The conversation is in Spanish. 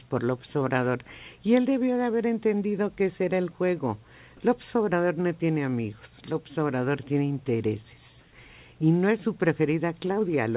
por López Obrador y él debió de haber entendido que ese era el juego. López Obrador no tiene amigos, López Obrador tiene intereses y no es su preferida Claudia. Lo